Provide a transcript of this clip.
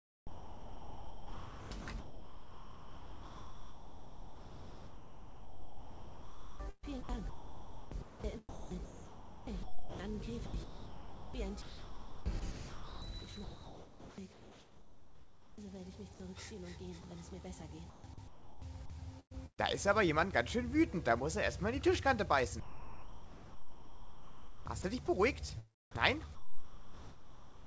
mich in einem Käfig. Wie ein Tier. Die Schmerzen sind unerträglich. Also werde ich mich zurückziehen und gehen, wenn es mir besser geht. Da ist aber jemand ganz schön wütend. Da muss er erstmal in die Tischkante beißen. Hast du dich beruhigt? Nein?